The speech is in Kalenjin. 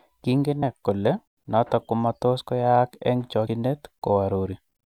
Kingine kole noto komatos koyayak eng chogchinet", koarori.